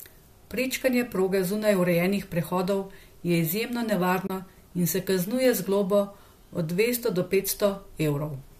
Prečkanje proge zunaj urejenih prehodov je izjemno nevarno in se kaznuje z globo od dvesto do petsto evrov.